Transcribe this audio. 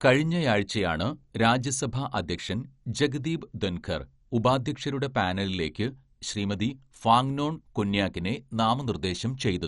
കഴിഞ്ഞ ആഴ്ചയാണു രാജ്യസഭ അധ്യക്ഷൻ ജഗ്ദീപ് ധൻഖർ ഉപാധ്യക്ഷരുടെ പാനലിലേക്ക് ശ്രീമതി ഫാങ്നോൺ കൊന്യാക്കിനെ നാമനിർദേശം ചെയ്തത്.